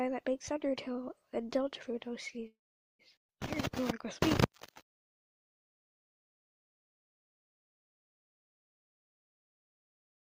that makes Undertale and Deltarune OCs. Here's Gorg with me.